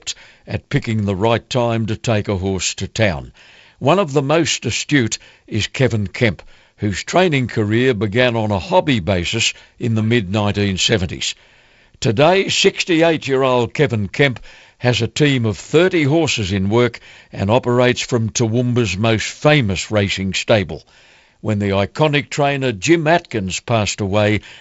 at picking the right time to take a horse to town. One of the most astute is Kevin Kemp, whose training career began on a hobby basis in the mid 1970s. Today, 68 year old Kevin Kemp has a team of 30 horses in work and operates from Toowoomba's most famous racing stable when the iconic trainer Jim Atkins passed away